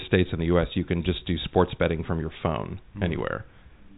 states in the U.S., you can just do sports betting from your phone mm-hmm. anywhere.